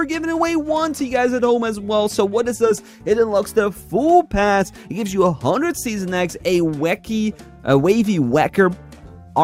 giving away one to you guys at home as well. So what is this? It unlocks the full pass. It gives you 100 Season X, a wacky, a wavy wacker